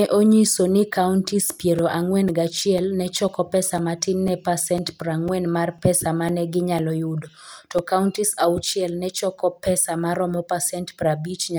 onyiso ni counties piero ang'wen gachiel ne choko pesa matin ne pasent 40 mar pesa ma ne ginyalo yudo, to counties auchiel ne choko pesa ma romo pasent 50